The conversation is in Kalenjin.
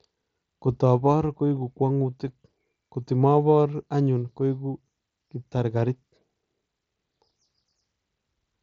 , 'kotoboor , koeku kwang'utik , kotimaboor anyuun koeku kibtarkarit